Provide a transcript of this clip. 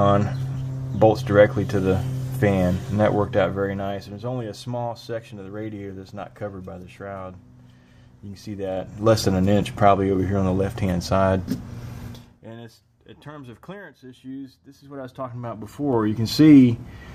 on bolts directly to the fan, and that worked out very nice. And there's only a small section of the radiator that's not covered by the shroud. You can see that less than an inch probably over here on the left-hand side. And it's in terms of clearance issues, this is what I was talking about before. You can see